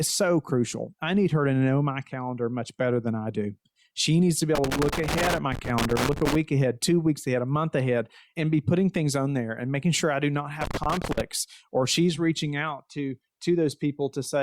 so crucial. I need her to know my calendar much better than I do. She needs to be able to look ahead at my calendar and look a week ahead, two weeks ahead, a month ahead, and be putting things on there and making sure I do not have conflicts or she's reaching out to to those people to say,